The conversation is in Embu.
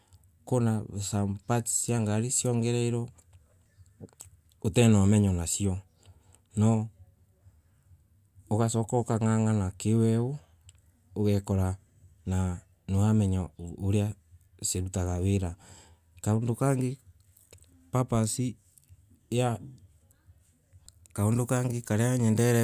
kwina some parts cia ngari ciongereirwo utena umenyo nacio. Noo ugacoka ukang’ang’ana kiweu ugakora niuramenya uria cirutaga wira. Kaundu kenmgi purpose i ya kaundu kengi karia nyendeire